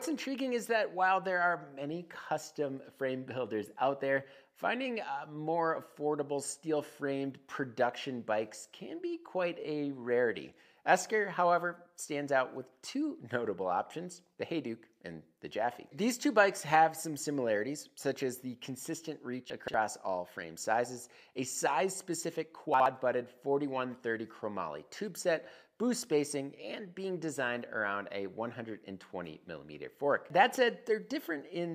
intriguing is that while there are many custom frame builders out there, Finding uh, more affordable steel framed production bikes can be quite a rarity. Esker, however, stands out with two notable options, the Hayduke and the Japhy. These two bikes have some similarities, such as the consistent reach across all frame sizes, a size-specific quad-butted 4130 chromoly tube set Boost spacing, and being designed around a 120 millimeter fork. That said, they're different in